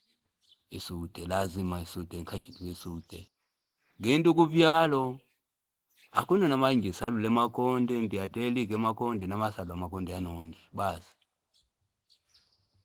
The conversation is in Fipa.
isute ilazima nkashitue isute ngiindi ukavyalo ukuninamalinji insahule amakonde ngi yatike amakonde nimasalahika ama konde ayano indiye basi